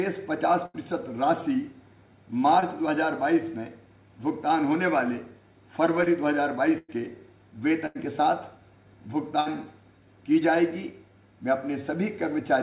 शेष 50 प्रतिशत राशि मार्च 2022 में भुगतान होने वाले फरवरी 2022 के वेतन के साथ भुगतान की जाएगी मैं अपने सभी कर्मचारी